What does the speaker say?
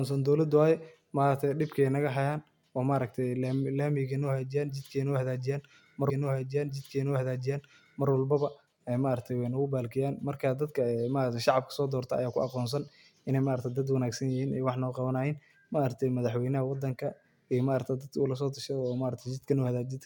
aqoonsan dowlada waye dibka ayeey naga haayan, maaragte lamiga noo hagaajiyaan, marwalbo ba maaragte, marka dadka shacabka soo dorte ayaa ku aqoonsan, inaay maaragte dad wanagsan yihiin oo wax noo qabanayiin, maaragte madax weynaha dalka iyo maaragte dad uu lasoo tashade jidka